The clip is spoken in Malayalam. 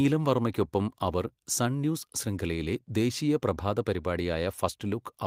നീലം വർമ്മയ്ക്കൊപ്പം അവർ സൺ ന്യൂസ് ശൃംഖലയിലെ ദേശീയ പ്രഭാത പരിപാടിയായ ഫസ്റ്റ് ലുക്ക്